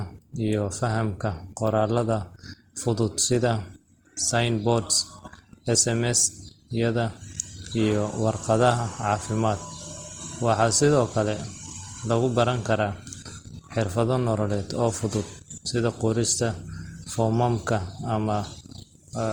iyo fahamka qoraallada fudud sida sign boards, SMS-yada, iyo warqadaha caafimaad. Waxaa sidoo kale lagu baran karaa xirfado nololeed oo fudud sida qorista foomamka ama